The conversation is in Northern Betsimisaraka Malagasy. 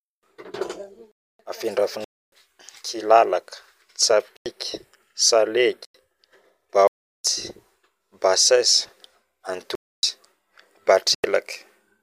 Afindrafindrao, kilalaka, salegy, tsapiky, basaisa, antosy, batrelaky